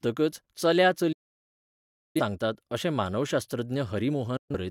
सोंपतकच चल्या चलयांक सांगतात अशें मानवशास्त्रज्ञ हरी मोहन बरयता.